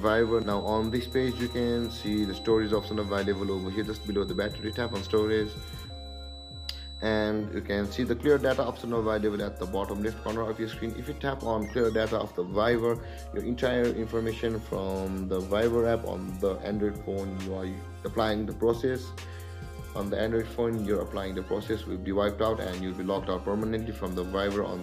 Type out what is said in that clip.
Viber. now on this page you can see the storage option available over here just below the battery tab on storage and you can see the clear data option available at the bottom left corner of your screen if you tap on clear data of the Viber your entire information from the Viber app on the Android phone you are applying the process on the Android phone you're applying the process will be wiped out and you'll be locked out permanently from the Viber on